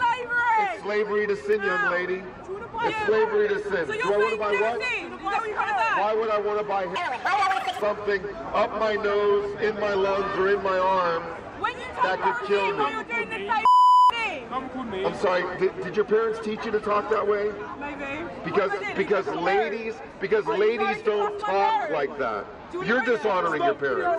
slavery? It's slavery to sin, young lady. It's slavery to sin. So what? Why would I want to buy heroin? Why would I want to stick something up my nose, in my lungs, or in my arm that could kill me? me. I'm sorry. Did, did your parents teach you to talk that way? Maybe. Because because ladies because ladies don't talk like that. You're dishonoring your parents.